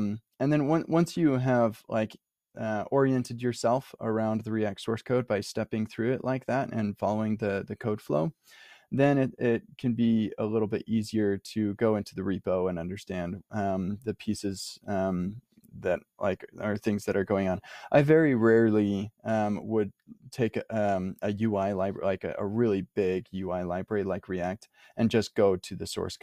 and then one, once you have like uh, oriented yourself around the React source code by stepping through it like that and following the, the code flow, then it, it can be a little bit easier to go into the repo and understand um, the pieces um, that like are things that are going on. I very rarely um, would take um, a UI library, like a, a, really big UI library like React, and just go to the source